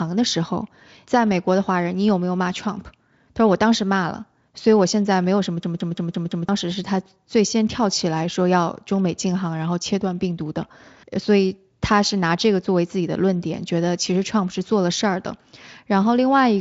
航的时候，在美国的华人，你有没有骂 Trump？他说我当时骂了。所以我现在没有什么当时是他最先跳起来说要中美禁航，然后切断病毒的，所以他是拿这个作为自己的论点，觉得其实 Trump 是做了事儿的。然后另外一